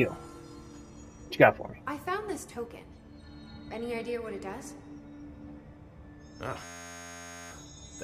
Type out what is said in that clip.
you? What you got for me? I found this token. Any idea what it does? Ah,